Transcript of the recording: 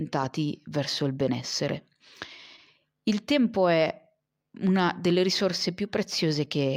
orientati verso il benessere. Il tempo è una delle risorse più preziose che,